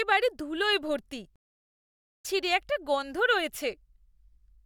একেবারে ধুলোয় ভর্তি, বিচ্ছিরী একটা গন্ধ রয়েছে।